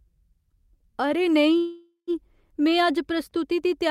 अरे नेईं! में अज्ज प्रस्तुति दी त्यारी